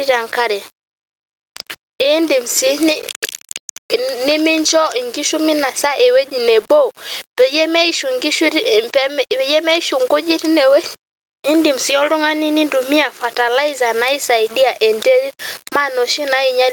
enkare , indim sii nimincho inkishu minosa ewueji nebo peyie meishu inkujit tine wueji , indim sii oltungani nintumia fertilizer naisadia enterit maa inoshi nainyial